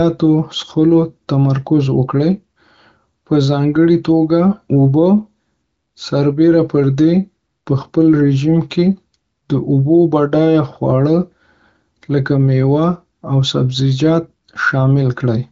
څښلو تمرکز وکړئ، په ځانګړې توګه اوبه. سربیره پردې، په خپل رژیم کې د اوبو بډایه خواړه لکه میوې او سبزیجات شامل کړئ.